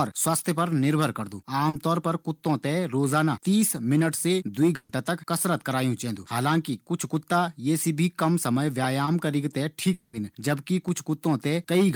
और स्वास्थ्य पर निर्भर करदू। आमतौर पर कुत्तों थें रोजाना तीस मिनट से दो घंटा तक कसरत करायीं चैन्दी। हालांकि कुछ कुत्ता ये से कम समय तक कसरत करिक भी ठीक रन्दीन। जबकि कुछ कुत्तों थें कई